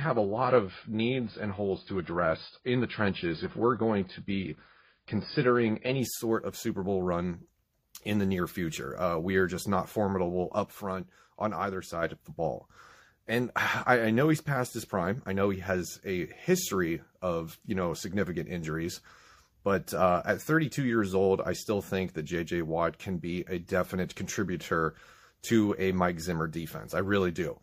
have a lot of needs and holes to address in the trenches if we're going to be considering any sort of Super Bowl run in the near future. Uh, we are just not formidable up front on either side of the ball. And I, I know he's past his prime. I know he has a history of, you know, significant injuries. But uh, at 32 years old, I still think that J.J. Watt can be a definite contributor to a Mike Zimmer defense. I really do.